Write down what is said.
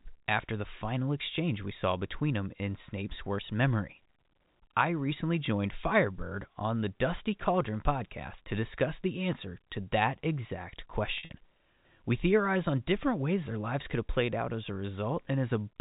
after the final exchange we saw between them in Snape's worst memory? I recently joined Fyrebyrd on the Dusty Caldron podcast to discuss the answer to that exact question. We theorize on different ways their lives could have played out as a result, and as a